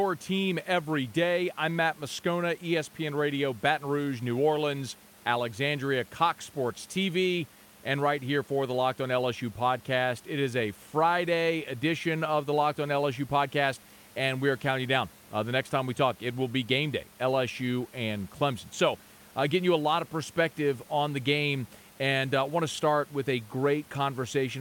your team every day. I'm Matt Moscona, ESPN Radio, Baton Rouge, New Orleans, Alexandria, Cox Sports TV, and right here for the Locked on LSU podcast. It is a Friday edition of the Locked on LSU podcast, and we are counting down. Uh, the next time we talk, it will be game day, LSU and Clemson. So, uh, getting you a lot of perspective on the game. And I uh, want to start with a great conversation